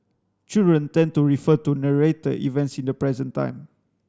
children tend to refer to narrated events in the present time